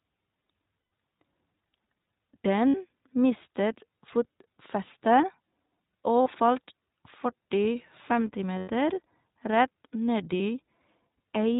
- Den mistet fotfestet og falt 40-50 meter rett ned i ei